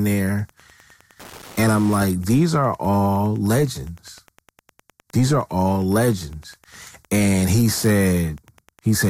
there. And I'm like, these are all legends. These are all legends. And he said, he said,